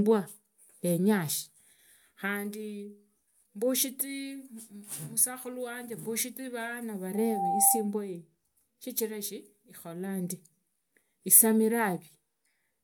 yenyashi khandi mbushizi musakhulu wanye mbushizi vana vanje vaveve isimbwa iyi shichira ikhola ndina isemarawi